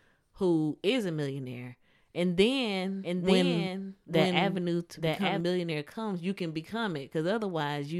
who is a millionaire. And then when that avenue to become a millionaire comes, you can become it. Because otherwise,